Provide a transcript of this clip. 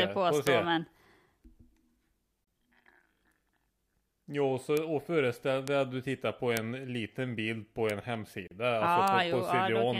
inte påstå men. Jo, så, och föreställ dig att du tittar på en liten bild på en hemsida. Ja, alltså på, jo, på Ja, då kan